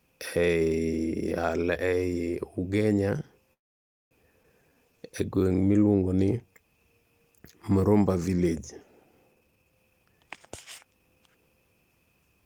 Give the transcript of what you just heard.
ei Ugenya e gweng' m iluongo ni Murumba vileg.